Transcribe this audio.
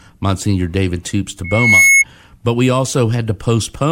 Monsignor David Toups to Beaumont. But we also had to postpone